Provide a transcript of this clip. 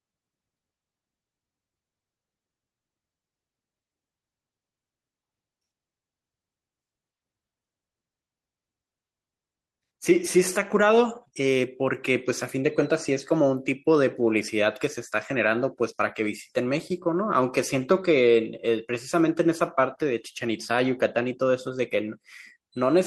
Sí, sí está curado, eh, porque pues a fin de cuentas sí es como un tipo de publicidad que se está generando pues para que visiten México, ¿no? Aunque siento que en- eh, precisamente en esa parte de Chichén Itzá, Yucatán y todo eso es de que no, no